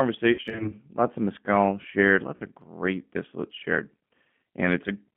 conversation. Lots of mezcal shared, lots of great distillates shared. And it's a